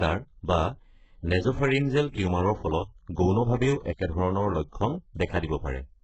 বা নেসোফেৰিঞ্জেল টিউমাৰৰ ফলত গৌণভাৱেও একেধৰণৰ লক্ষণ দেখা দিব পাৰে।